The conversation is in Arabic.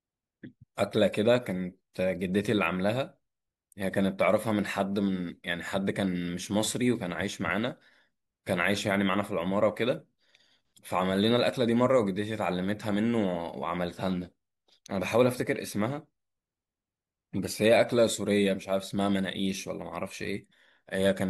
اكله كده كانت جدتي اللي عاملاها هي كانت تعرفها من حد من يعني حد كان مش مصري وكان عايش معانا كان عايش يعني معانا في العمارة وكده فعمل لنا الأكلة دي مرة وجدتي اتعلمتها منه و- وعملتها لنا أنا بحاول أفتكر اسمها بس هي أكلة سورية مش عارف اسمها مناقيش ولا معرفش إيه هي كانت